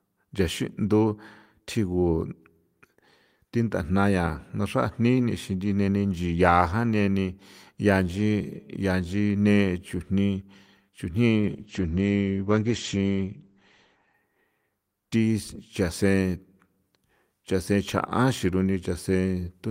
nchexindu tjigu tjinda nayia naxrajiní nixindi neeni nchiyiaja neeni yanchi yanchi nee chujní chujní chujní bangixin thin chasen chasen chaꞌan xeruni chasen